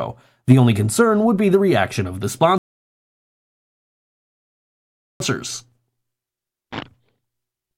The only concern would be the reaction of the sponsors.